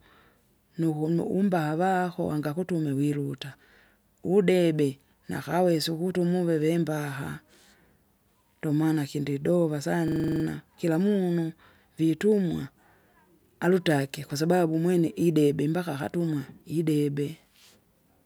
nukunu umbavako wangakutume wiruta, uwudebe, nakawesa ukutuma uveve imbaha. Ndomana kindidova sana, kila munu, vitumwa alutake kwasababu umwene idebe mbaka akatumwa idebe.